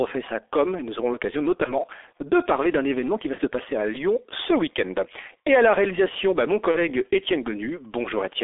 fait sa com, et nous aurons l'occasion notamment de parler d'un événement qui va se passer à Lyon ce week-end. Et à la réalisation, bah, mon collègue Étienne Gonu. Bonjour Étienne.